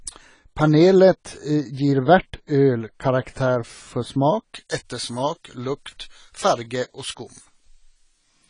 Panelet gir hvert øl karakter for smak, ettersmak, lukt, farge og skum.